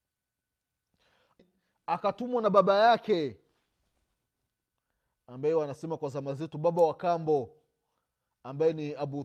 akatumwa na baba yake ambaye wanasema kwa zama zetu baba wa kambo ambaye ni abu